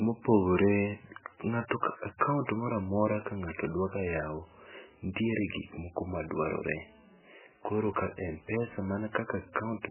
mo opogore, akaont moro amora ka ng'ato dwa yawo nitiere gik moko ma dwarore. Koro ka mpesa mana kaka ka akaont